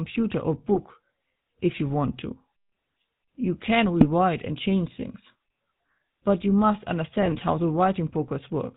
computer or book, if you want to. You can rewrite and change things but you must understand how the writing progress works.